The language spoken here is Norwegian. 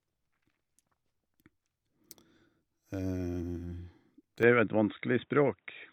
Det er jo et vanskelig språk.